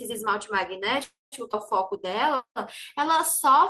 esmalte magnético, que o foco dela, ela só